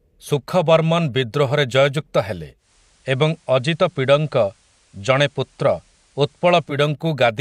ସୁଖବର୍ମନ ବିଦ୍ରୋହରେ ଜୟଯୁକ୍ତ ହେଲେ, ଏବଂ ଅଜିତ ପିଡ଼ଙ୍କ ଜଣେ ପୁତ୍ର, ଉତ୍ପଳପିଡ଼ଙ୍କୁ ଗାଦିରେ